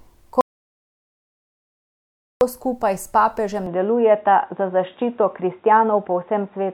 skupaj s papežem delujeta za zaščito kristjanov po vsem